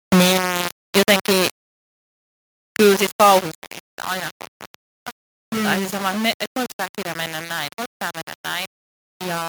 niin jotenkin kyllä siis kauhistelin sitä ajankohtaisuutta. Mm. Tai siis sama, että, me, että voiko tämä kirja mennä näin, voiko tämä mennä näin. Ja